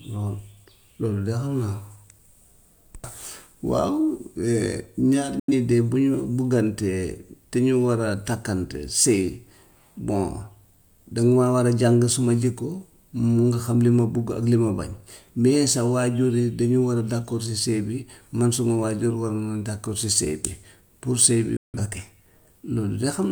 lool loolu de xam naa ko. waaw ñaar ñii de bu ñu buggantee te ñu war a takkante sëy, bon danga maa war a jàng suma jikko, mu nga xam li ma bugg ak li ma bañ. Mais sa waajur yi dañoo war a d'accord si sëy bi, man sumay waajur war nañu d'accord si sëy bi pour sëy bi barke, loolu de xam